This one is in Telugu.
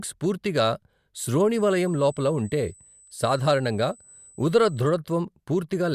పూర్తిగా శ్రోణివలయం లోపల ఉంటే, సాధారణంగా ఉదర దృఢత్వం పూర్తిగా